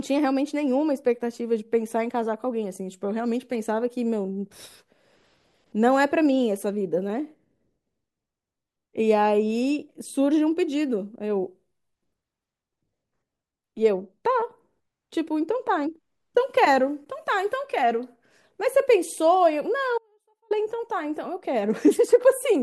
tinha realmente nenhuma expectativa de pensar em casar com alguém, assim, tipo, eu realmente pensava que, meu, não é pra mim essa vida, né? E aí surge um pedido, eu, e eu. Tipo, então tá, então quero, então tá, então quero. Mas você pensou? Eu, não, falei, então tá, então eu quero. Tipo assim,